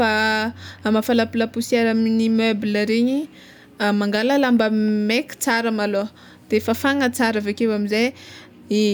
hamafa hamafa lapolaposiera amy meuble regny mangala lamba meky tsara malôha de fafagna tsara aveke amizay i